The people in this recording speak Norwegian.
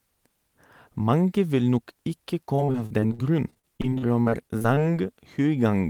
Mange vil nok ikke komme av den grunn, innrømmer Zhang Huigang.